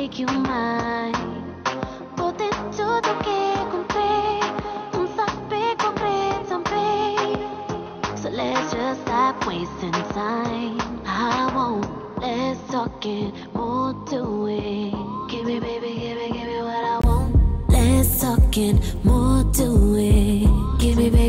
make you mine Poder tudo que encontrei Um saber concreto também So let's just stop wasting time I won't, let's talk it, more to it Give me baby, give me, give me what I want Let's talk it, more to it Give me baby,